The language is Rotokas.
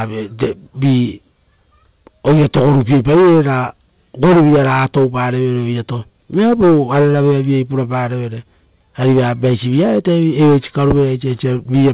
oirato gurupie paivere ra goruvira raga touparere oirato, viapau ararave avai purapareve. Ari vaisi viaita evaisi karuveraisi aisa via